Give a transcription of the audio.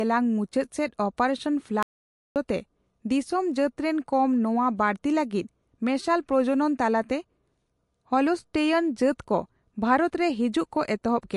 ᱜᱮᱞᱟᱝ ᱢᱩᱪᱟᱹᱫ ᱥᱮᱪ ᱚᱯᱟᱨᱮᱥᱚᱱ ᱯᱷᱞᱟᱰ ᱚᱨᱡᱚᱛᱮ ᱫᱤᱥᱚᱢ ᱡᱟᱹᱛᱨᱮᱱ ᱠᱚᱢ ᱛᱚᱣᱟ ᱵᱟᱹᱲᱛᱤ ᱞᱟᱹᱜᱤᱫ ᱢᱮᱥᱟᱞ ᱯᱨᱚᱡᱚᱱᱚᱱ ᱛᱟᱞᱟᱛᱮ ᱦᱚᱞᱥᱴᱮᱭᱱ ᱡᱟᱛ ᱠᱚ ᱵᱷᱟᱨᱚᱛ ᱨᱮ ᱦᱟᱡᱩᱜ ᱠᱚ ᱮᱛᱦᱚᱵ